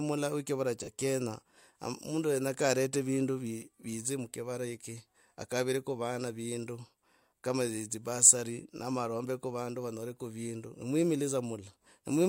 mulala wa kivara cha kenya mundu wenyekaa arete vi, vidzi mukivara eki akavireko vana vindu kama edzibursary ama arombeko vandu vaonyoreko vindu. mwimili dza mula. Mwimili